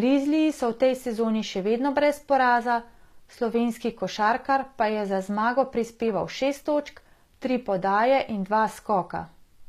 Grizliji so v tej sezoni še vedno brez poraza, slovenski košarkar pa je za zmago prispeval šest točk, tri podaje in dva skoka.